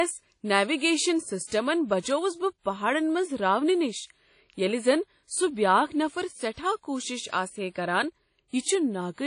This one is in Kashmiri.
ایس نیوی گیشن سسٹمن بچووس بہٕ پہاڑن منٛز راونہٕ نش ییٚلہ زن سُہ بیاکھ نفر سیٹھاہ کوشش آسہے کران، یہ چھ ناقابل